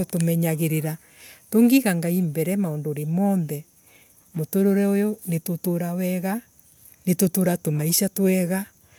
utumenyagirira. Tungiga ngai mbere maunduri monthe muturire uyu ni tutura twega ni tutura tumaisha twega